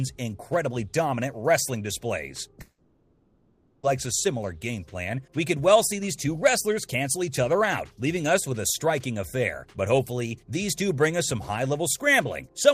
incredibly dominant wrestling displays. likes a similar game plan, we could well see these two wrestlers cancel each other out, leaving us with a striking affair. But hopefully, these two bring us some high-level scrambling, some